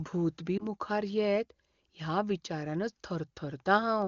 भूत बी मुखार येत ह्या विचारानच थरथरतां हांव.